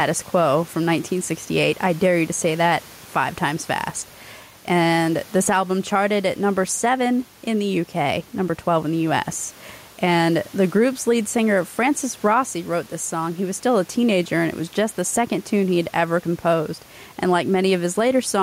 quo from 1968. I dare you to say that five times fast. And this album charted at number seven in the UK, number 12 in the US. And the group's lead singer, Francis Rossi, wrote this song. He was still a teenager, and it was just the second tune he had ever composed. And like many of his later songs,